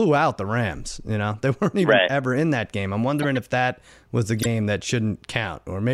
out the Rams. You know, they weren't even right. ever in that game. I'm wondering if that was the game that shouldn't count, or maybe